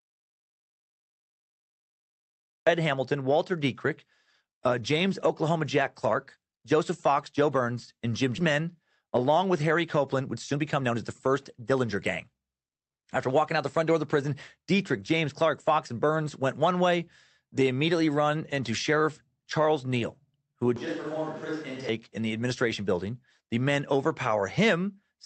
Red Hamilton, Walter Dietrich, uh, James Oklahoma Jack Clark, Joseph Fox, Joe Burns, and Jim men along with Harry Copeland, would soon become known as the first Dillinger Gang. After walking out the front door of the prison, Dietrich, James, Clark, Fox, and Burns went one way. They immediately run into Sheriff Charles Neal, who had just performed a prison intake in the administration building. The men overpower him,